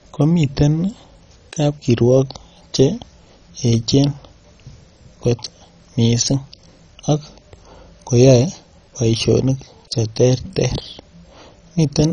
komiten kapkirwok cheechen kot mising ak koyoe boishonik che terter miten